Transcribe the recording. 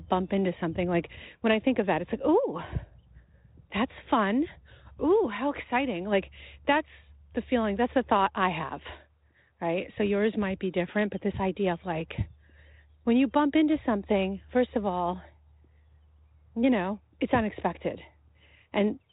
bump into something? Like when I think of that, it's like, ooh, that's fun. Ooh, how exciting. Like that's the feeling, that's the thought I have, right? So yours might be different, but this idea of like, when you bump into something, first of all, you know, it's unexpected and,